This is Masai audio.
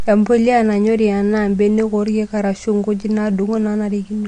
Empulia nanyori, anaa mbenek orkiek arashu nkujit nadung'o nanarikino.